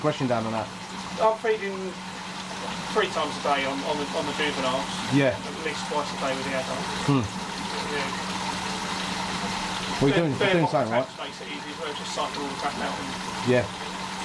aggression down on that. I'm feeding three times a day on, on, the, on the juveniles. Yeah. At least twice a day with the adults. Hmm. Yeah. are you're doing, fair you're doing something right. Makes it easy as well, just cycle all the crap out. And yeah.